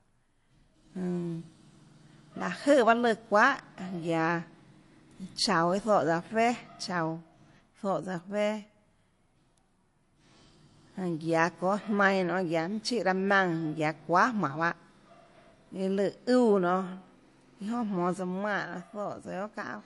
pahâ ønå láhå jøè pahâ lùã çuahà guiaå chaúå iã zoè aã féàchaúå zoè tsøã aã féà guiaå çóâ jnainã nonê guiaå minhà chíhà raâ maùnã guiaå çuahà jmánhå bahâ iã lùã úã nonê iâ jonà jmonå tsouã manè zoè tsøã guohà çaâ auà lùã çuahà jmánhå bahâ nonê jmánhå laã lùã çuahà iã mønã ziaã guióå nénâ siã tenå juáhã jnanhà mønâ tøhê manã ziaã iã lùã çuahà nenã mønâ thê manã ziaã lùã juáhã jnanhà lùã paila jánhå tiuã tsouã mánhå çóhã jaå guiaå nonê jonã juønè tsouã mønã tionà guiohà çønã laã juønè tsouã